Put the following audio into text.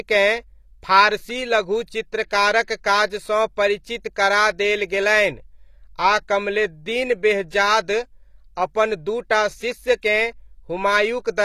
फारसी लघुचित्रकारक काजसँ परिचित करा देल गेलनि, आ कमलेद्दीन बेहजाद अपन दू टा शिष्यकेँ हुमायूँक